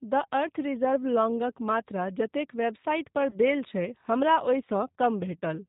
द earth reserve लौङ्गक मात्रा जतेक वेबसाइटपर देल छै हमरा ओहिसँ कम भेटल।